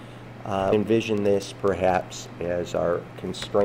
Uh, envision this perhaps as our constraint